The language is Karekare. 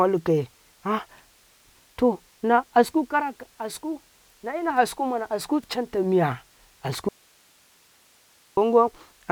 lukaye ah to na asku na ina asku mana asku can ta miya asku magwan gwan